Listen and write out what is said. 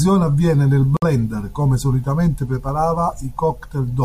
avviene nel blender, come solitamente preparava i cocktail